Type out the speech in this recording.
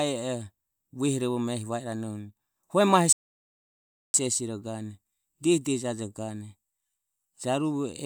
ie oho vuehorovoromo ehi va iranego hue mae sise hesiroho gane hue vaveaeni hesiroho gane bovie bise o hesiroho gane jaruvo